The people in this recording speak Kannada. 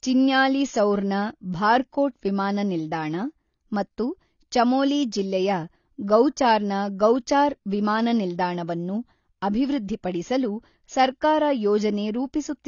ಚಿನ್ಯಾಲಿಸೌರ್‌ನ ಭಾರ್ಕೋಟ್ ವಿಮಾನ ನಿಲ್ದಾಣ ಮತ್ತು ಚಮೋಲಿ ಜಿಲ್ಲೆಯ ಗೌಚಾರ್‌‌ನ ಗೌಚಾರ್ ವಿಮಾನ ನಿಲ್ದಾಣವನ್ನು ಅಭಿವೃದ್ಧಿಪಡಿಸಲು ಸರ್ಕಾರ ಯೋಜನೆ ರೂಪಿಸುತ್ತಿದೆ.